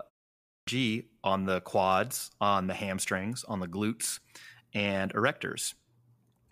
EMG on the quads, on the hamstrings, on the glutes, and erectors.